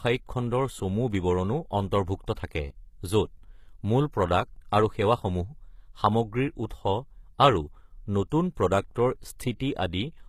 ব্যৱসায়িক খণ্ডৰ চমু বিৱৰণো অন্তৰ্ভুক্ত থাকে, য'ত মূল প্ৰ'ডাক্ট আৰু সেৱাসমূহ, সামগ্ৰীৰ উৎস, আৰু নতুন প্ৰ'ডাক্টৰ স্থিতি আদি